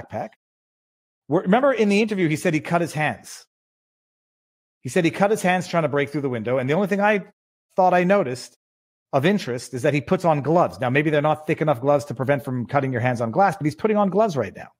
backpack. Remember in the interview, he said he cut his hands. He said he cut his hands trying to break through the window. And the only thing I thought I noticed of interest is that he puts on gloves. Now, maybe they're not thick enough gloves to prevent from cutting your hands on glass, but he's putting on gloves right now.